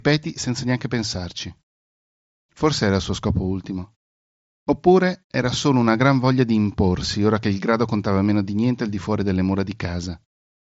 ripeti senza neanche pensarci. Forse era il suo scopo ultimo. Oppure era solo una gran voglia di imporsi, ora che il grado contava meno di niente al di fuori delle mura di casa.